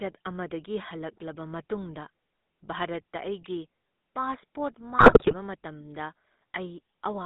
ꯑꯃꯗꯒꯤ ꯍꯜꯂꯛꯂꯕ ꯃꯇꯨꯡꯗ ꯚꯥꯔꯠꯇ ꯑꯩꯒꯤ ꯄꯥꯁꯄꯣꯔꯠ ꯃꯥꯡꯈꯤꯕ ꯃꯇꯝꯗ ꯑꯩ ꯑꯋꯥꯕ